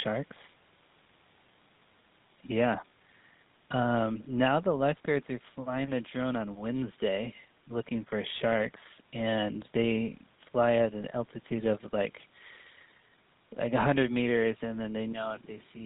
sharks. Yeah. Um, now the lifeguards are flying a drone on Wednesday looking for sharks, and they fly at an altitude of like like 100 meters, and then they know if they see